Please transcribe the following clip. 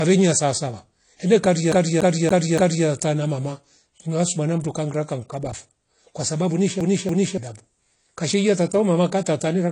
kwevenyia sawasawa hive karia ata namama inuwa subanam ndumkangaraka kamkabafo kwasabu nishe adabu kashaiya tautau mama katatarila